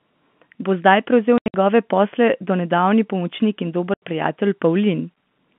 Bo zdaj prevzel njegove posle donedavni pomočnik in dober prijatelj Pavlin?